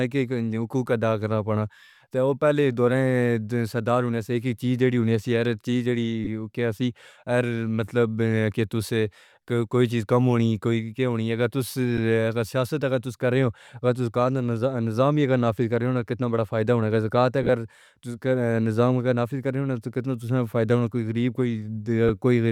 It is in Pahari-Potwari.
ایک ایک حقوق ادا کرنا پڑے تو پہلے دو رہے صدر ہونے سے ایک ایک چیز دی ہونی چاہیے۔ سی آر ٹی جی ہو کیا سی ار مطلب ہے کہ تجھ سے کوئی چیز کم ہونی ہونی ہونی ہونی اے اگر تجھ سے سیاست کر رہے ہو۔ اگر تجھ سے نہ زامانیں بھی اگر نافذ کریں تو کتنا بڑا فائدہ ہوگا۔ ضیا اللاہ تاکار نظام اگر نافد کریں گے تو کتنا فائدہ ہونا پڑے گا۔ غریب کوئی کوئی